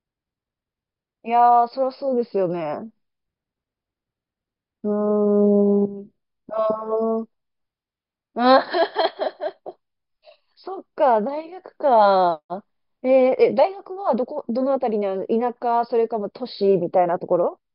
いやー、そりゃそうですよね。うーん。うーん。ー そっか、大学か。えー、え、大学はどこ、どのあたりにある田舎、それかも都市みたいなところ